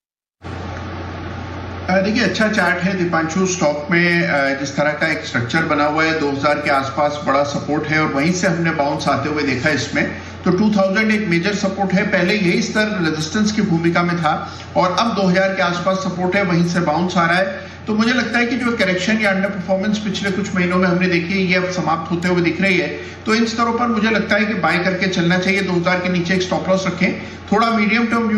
देखिए अच्छा चार्ट है दीपांशु स्टॉक में जिस तरह का एक स्ट्रक्चर बना हुआ है 2000 के आसपास बड़ा सपोर्ट है और वहीं से हमने बाउंस आते हुए देखा इसमें तो 2000 एक मेजर सपोर्ट है पहले यही स्तर रेजिस्टेंस की भूमिका में था और अब 2000 के आसपास सपोर्ट है वहीं से बाउंस आ रहा है तो मुझे लगता है कि जो करेक्शन या अंडर परफॉर्मेंस पिछले कुछ महीनों में हमने देखी है ये अब समाप्त होते हुए दिख रही है तो इन स्तरों पर मुझे लगता है कि बाय करके चलना चाहिए 2000 के नीचे एक स्टॉप लॉस रखें थोड़ा मीडियम टर्म व्यू